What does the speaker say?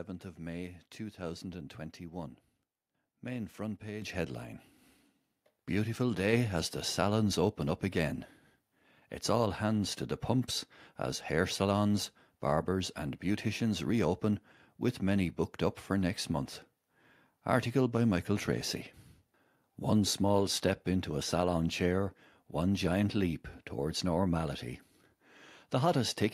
11th of May 2021. Main front page headline Beautiful day as the salons open up again. It's all hands to the pumps as hair salons, barbers, and beauticians reopen, with many booked up for next month. Article by Michael Tracy. One small step into a salon chair, one giant leap towards normality. The hottest ticket